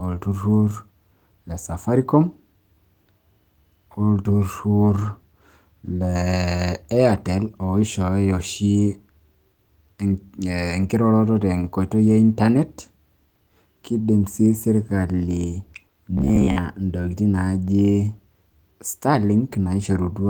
olturur le safarikom ,artel, oshoyo oshi enkiroroto tenkoitoi e internet ,keidim sii neya starlings naishorutua